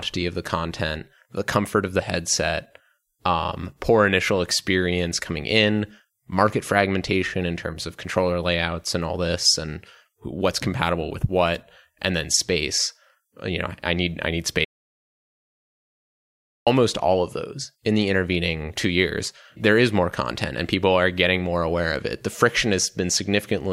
of the content, the comfort of the headset, um, poor initial experience coming in, market fragmentation in terms of controller layouts and all this and what's compatible with what and then space you know i need i need space almost all of those in the intervening two years. There is more content and people are getting more aware of it. The friction has been significantly